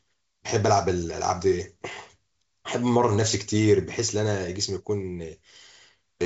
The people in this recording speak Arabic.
بحب ألعب الألعاب دي بحب أمرن نفسي كتير بحيث إن أنا جسمي يكون